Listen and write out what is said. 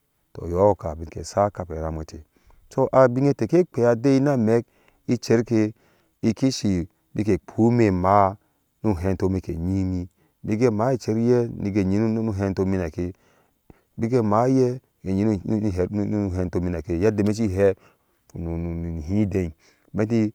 tɔ iyɔ kamin kɛ sa kapi ram etɛ so abi neteke kpea dei na mɛk icherke kishs biki kpu me maah nu heitɔɔminu heintɔɔhmi ke nyi umi bike maa icher yɛ nu heintɔɔmi ke nyi nu heintɔɔhmi nike yadda me shinihidei meti